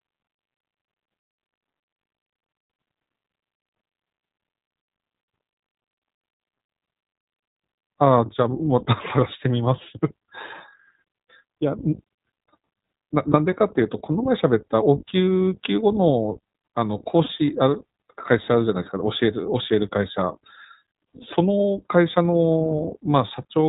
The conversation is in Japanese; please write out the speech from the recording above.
ああ、じゃあ、また 探してみます。いや、な、なんでかっていうと、この前喋った応急救護の、あの、講師、ある、会社あるじゃないですか、教える、教える会社。その会社の、まあ、社長